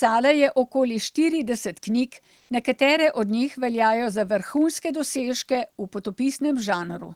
Napisala je okoli štirideset knjig, nekatere od njih veljajo za vrhunske dosežke v potopisnem žanru.